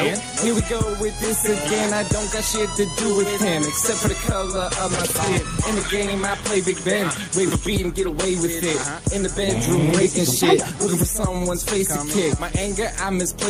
Here we go with this again. I don't got shit to do with him except for the color of my skin. In the game, I play Big Ben, rape a beat and get away with it. In the bedroom, raking shit, looking for someone's face to kick. My anger, I misplace